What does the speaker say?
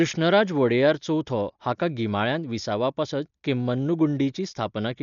कृष्णराज वोडेयार चवथो हाका गिमाळ्यांत विसवापासत केम्मन्नुगुंडीची स्थापन